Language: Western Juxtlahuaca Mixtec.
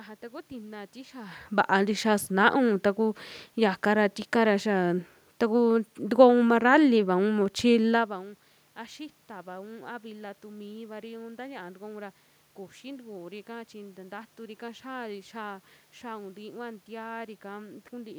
Aja taku tina tixa vaa ntixa sunaun ta ku yaka ra tika ra ya xaa taku tukoun marralivaun, mochila'vaun a xitavaun a vila tu mivari un ta ña'a tukoun ra kuxi tikuri'ka chi nta ntaturika xiai xaa xaun tikiunva ntiaari'ka kuu ntii